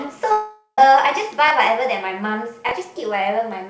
so uh I just buy whatever that my mums I just eat whatever my